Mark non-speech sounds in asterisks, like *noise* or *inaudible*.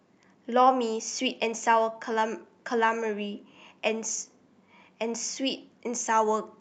Lor Mee sweet and sour *unintelligible* calamari and *unintelligible* and sweet and sour